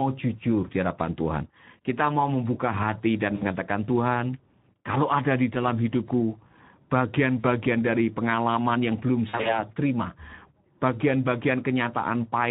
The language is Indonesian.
mau jujur di hadapan Tuhan. Kita mau membuka hati dan mengatakan, Tuhan, kalau ada di dalam hidupku, bagian-bagian dari pengalaman yang belum saya terima, bagian-bagian kenyataan pahit